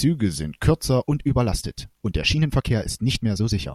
Züge sind kürzer und überlastet, und der Schienenverkehr ist nicht mehr so sicher.